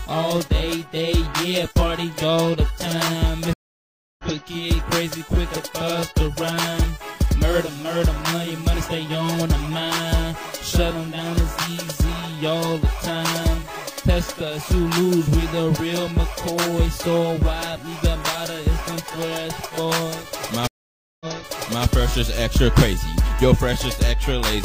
All day, day, yeah, party all the time. Mr. Super Kid, crazy quick, I bust the rhyme. Murder, murder, money, money stay on the mind. Shut them down, it's easy all the time. Test us, you lose, we the real McCoy. So wide, leave the bottle, it's them fresh boys. My fresh is extra crazy. Your fresh is extra lazy.